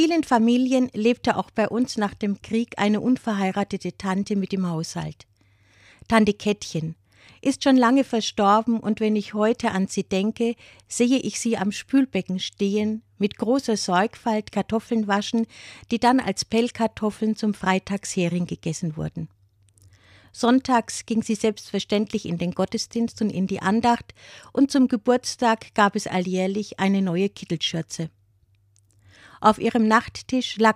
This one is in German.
vielen Familien lebte auch bei uns nach dem Krieg eine unverheiratete Tante mit im Haushalt. Tante Kettchen ist schon lange verstorben und wenn ich heute an sie denke, sehe ich sie am Spülbecken stehen, mit großer Sorgfalt Kartoffeln waschen, die dann als Pellkartoffeln zum Freitagshering gegessen wurden. Sonntags ging sie selbstverständlich in den Gottesdienst und in die Andacht, und zum Geburtstag gab es alljährlich eine neue Kittelschürze. Auf ihrem Nachttisch lag